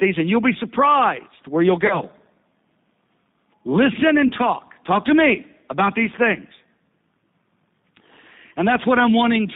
these, and you'll be surprised where you'll go. Listen and talk. Talk to me about these things. And that's what I'm wanting